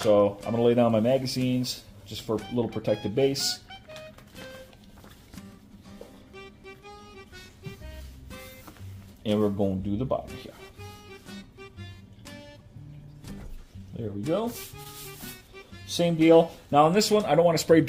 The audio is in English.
So I'm gonna lay down my magazines just for a little protective base. And we're gonna do the bottom here. There we go same deal. Now on this one, I don't want to spray